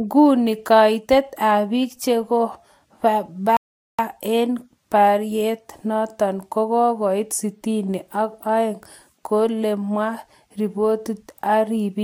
Nguni kaitet ab bik chekovebar eng bariat notot kokogoit sitini ak aeng koulegomwa ripotit abribik